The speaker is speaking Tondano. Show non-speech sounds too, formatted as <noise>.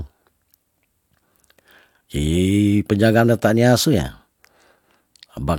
<hesitation> pejagaan neta ni asu yah